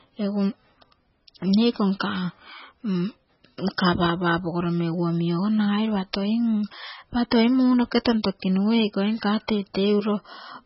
egu it mne iko nka, nka papa pogoro megu omi nagai lopa toi, lopa toi muu noke tonto kinugu eikoi nka tetei